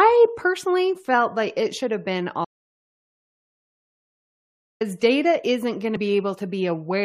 I personally felt like it should have been all because Data isn't going to be able to be